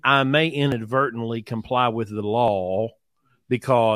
I may inadvertently comply with the law because